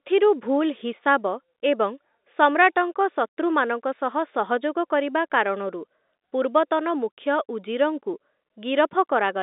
ଏଥିରୁ, ଭୁଲ୍ ହିସାବ ଏବଂ ସମ୍ରାଟଙ୍କ ଶତ୍ରୁମାନଙ୍କ ସହ ସହଯୋଗ କରିବା କାରଣରୁ ପୂର୍ବତନ ମୁଖ୍ୟ ଉଜିରଙ୍କୁ ଗିରଫ କରାଗଲା